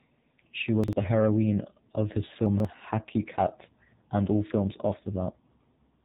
She was the heroine of his film "Haqeeqat" and all films after that.